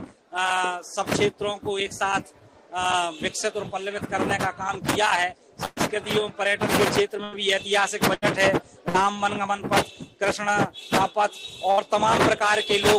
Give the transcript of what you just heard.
आ, सब क्षेत्रों को एक साथ विकसित और पल्लवित करने का काम किया है संस्कृति एवं पर्यटन के क्षेत्र में भी ऐतिहासिक बजट है राम मनगमन पथ कृष्णा का पथ और तमाम प्रकार के लोग